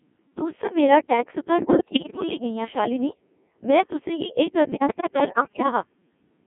तुस मेरा टैक्स भरना की भुल्ली गेइयां, शालिनी? में तुसें गी एह् करने आस्तै कल्ल आखेआ हा।